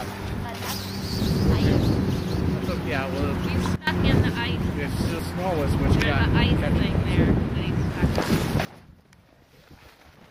Yeah, well stuck in the ice. It's the ice thing there.